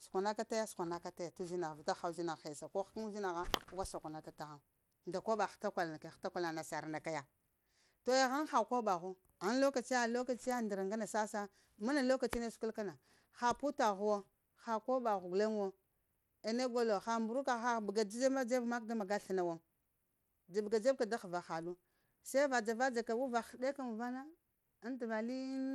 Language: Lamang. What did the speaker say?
səkwana ka taya səkwana taya t'uzinah vita haha uzinah hesa ko həkəna uzina ha gu ka sakwa na ta tahay guka sakwana tahaŋ nda koɓah hətakwal na kaya hətakwala nasar na ka ya to aya ha koɓa ghu? Gha lokaciya lokaciya ndra sasa, mana lokacye səkwal kana, ha kotah wo, ha koɓagh guleŋ wo aya ne go lo ha mbəruka ghu kam ha bəga da dzeb ka da maga sləna wo, da da bəga dzeb ka da həva haɗu se va dzava dzava ka to uvaha heɗeka mun va vana ŋ t'va li